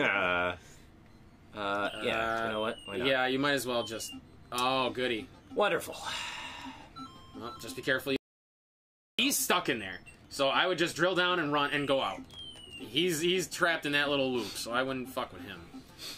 Uh, uh, yeah, you know what? Yeah, you might as well just... Oh, goody. Wonderful. Well, just be careful you He's stuck in there. So I would just drill down and run and go out. He's he's trapped in that little loop, so I wouldn't fuck with him.